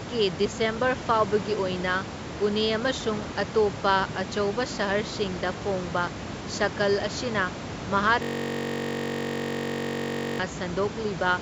December ꯐꯥꯎꯕꯒꯤ ꯑꯣꯏꯅ, ꯄꯨꯅꯦ ꯑꯃꯁꯨꯡ ꯑꯇꯣꯞꯄ ꯑꯆꯧꯕ ꯁꯍꯔꯁꯤꯡꯗ ꯐꯣꯡꯕ, ꯁꯀꯜ, ꯑꯁꯤꯅ ꯃꯍꯥꯔꯥꯁꯇ꯭ꯔꯒꯤ ꯁꯟꯗꯣꯛꯂꯤꯕ